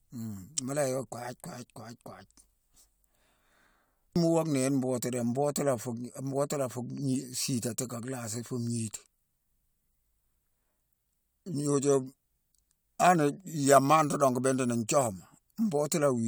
Hum mu la yééwo. nhééyine mbootu dé. Mbootu la a fu-mbootu la a fu gni-sitati ka lhassi fu ngniti. Ngnoju-an yamma nruu dongu bindi ni: nthiowama mbootu la a